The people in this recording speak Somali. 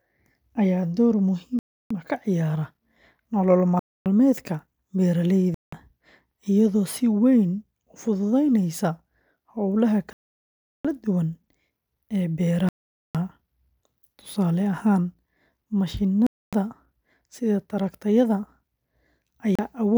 ayaa door muhiim ah ka ciyaara nolol maalmeedka beeralayda, iyadoo si weyn u fududeynaysa hawlaha kala duwan ee beeraha. Tusaale ahaan, mashiinada sida tractor-yada ayaa awood